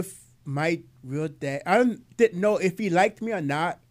if my real dad, I didn't know if he liked me or not